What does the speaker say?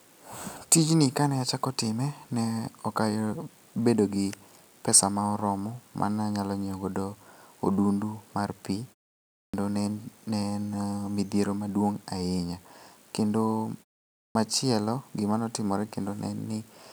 Tijni kane achako time, ne okabedo gi pesa ma oromo ma nanyalo nyieogodo odundu mar pi kendo ne en midhiero maduong' ahinya, kendo machielo gimanotimore kendo ne en ni